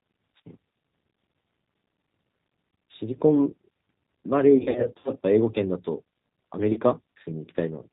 シリコンバレー以外だと、やっぱ英語圏だと、アメリカ普通に行きたいな。